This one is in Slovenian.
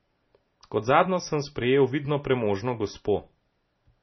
Kot zadnjo sem sprejel vidno premožno gospo.